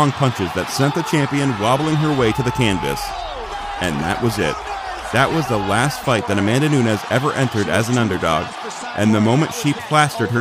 punches that sent the champion wobbling her way to the canvas. And that was it. That was the last fight that Amanda Nunes ever entered as an underdog, and the moment she plastered her